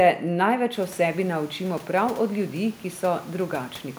največ o sebi naučimo prav od ljudi, ki so drugačni